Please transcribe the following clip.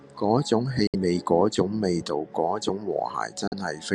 嗰種氣味嗰種味道嗰種和諧真係非